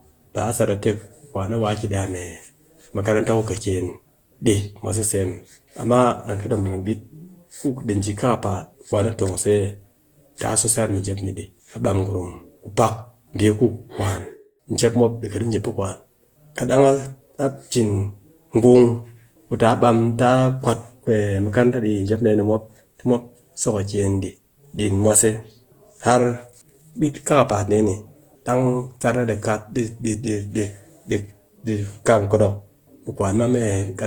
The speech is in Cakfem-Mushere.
ba a sat a te kwan a wa a ki ɗi a mee makaranta ku kɨken di mwase muw. Amma an kɨ dom ɗikin ɓit ku ɗi ji kakapaat, kwan a tong se taa so sar njep ni ɗi. A bam gurum ku pak mbi ku njep mop khi ɗi ji ku peh kwan. Kat dang a cin ngung, ku taa bam, taa kwat makaranta ɗi yi njep dee ni mop, tɨ mop so kɨken ɗi, dikin mwase har ɓit kakapaat dee ni, dang sar na ɗi kat di kang khinok, kwan ma mee, kat